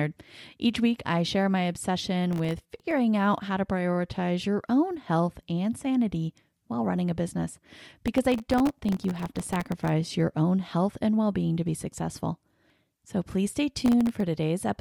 Each week, I share my obsession with figuring out how to prioritize your own health and sanity while running a business, because I don't think you have to sacrifice your own health and well being to be successful. So please stay tuned for today's